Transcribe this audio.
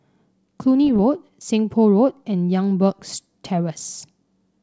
Cluny Road Seng Poh Road and Youngberg's Terrace